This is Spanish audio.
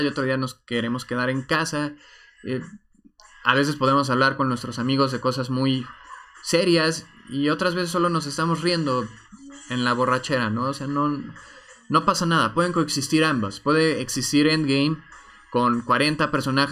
y otro día nos queremos quedar en casa. Eh, a veces podemos hablar con nuestros amigos de cosas muy serias, y otras veces solo nos estamos riendo en la borrachera, ¿no? O sea, no, no pasa nada, pueden coexistir ambas. Puede existir Endgame con 40 personajes